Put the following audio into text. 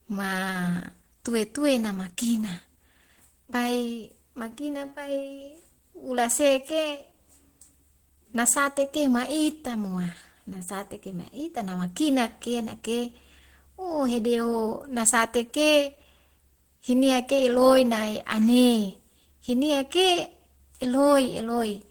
ma tue tue na makena pai makina pai ulaseke nasate ma'ita moa nasate ke ma'ita namakina kena ke ooo hedeo nasatek ke hinia ke eloi nai ane hinaik ke filhoi eloi